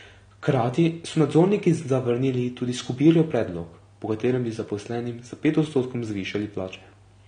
Hkrati so nadzorniki zavrnili tudi Skobirjev predlog, po katerem bi zaposlenim za pet odstotkov zvišali plače.